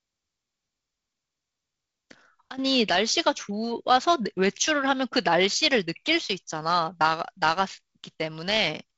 아니, 날씨가 좋아서 외출을 하면 그 날씨를 느낄 수 있잖아. 나, 나갔기 때문에.